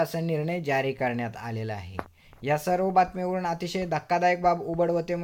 शासन निर्णय जारी करण्यात आलेला आहे या सर्व बातमीवरून अतिशय धक्कादायक बाब उघड होते